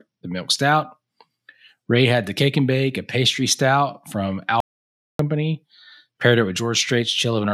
the Milk Stout. Ray had the Cake and Bake, a pastry stout from Alpine Company, paired it with George Strait's Chill of an